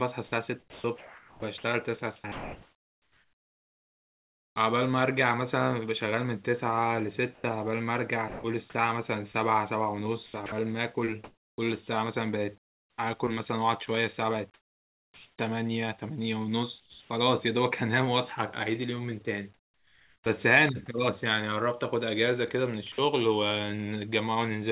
بصحى الساعة 6 الصبح بشتغل 9 ساعات عبال ما ارجع مثلا ببقى شغال من 9 ل 6 عبال ما ارجع قول الساعة مثلا 7 7 ونص عبال ما اكل قول الساعة مثلا بقت اكل مثلا واقعد شوية الساعة بقت 8 8 ونص خلاص يا دوبك هنام واصحى اعيد اليوم من تاني بس هاني خلاص يعني قربت اخد اجازه كده من الشغل ونتجمع وننزل